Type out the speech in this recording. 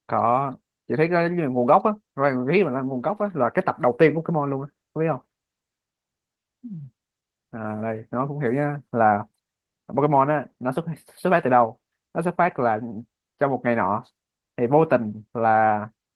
có truyền thuyết đó là nguồn gốc á rồi truyền thuyết mà là nguồn gốc á là cái tập đầu tiên của Pokemon luôn á có biết không à đây nó cũng hiểu nha là Pokemon á nó xuất xuất phát từ đâu nó xuất phát là trong một ngày nọ thì vô tình là